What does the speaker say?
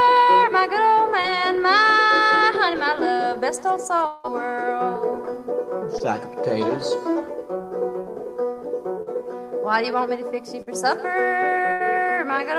my good old man? My honey, my love, best old soul the world. Sack of potatoes. Why do you want me to fix you for supper, my good